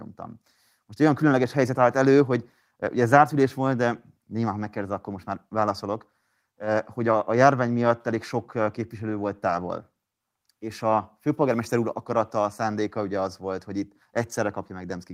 nyomtam. Most olyan különleges helyzet állt elő, hogy ugye zárt ülés volt, de némán, ha megkérdez, akkor most már válaszolok, hogy a, a járvány miatt elég sok képviselő volt távol. És a főpolgármester úr akarata, a szándéka ugye az volt, hogy itt egyszerre kapja meg Demszki